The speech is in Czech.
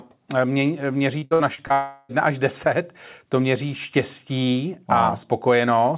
Eh, eh, měří to na škále 1 až 10, to měří štěstí a ano. spokojenost